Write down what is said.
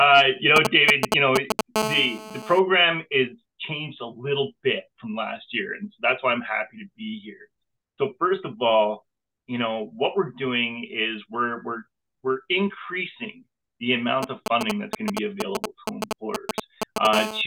you know, David, you know, the the program is changed a little bit from last year. And so that's why I'm happy to be here. So first of all, you know, what we're doing is we're we're we're increasing the amount of funding that's going to be available to employers uh,